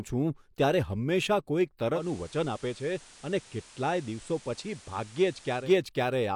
છું ત્યારે હંમેશા કોઈક તરત જ આવવાનું વચન આપે છે અને કેટલાય દિવસો પછી ભાગ્યે જ ક્યારેય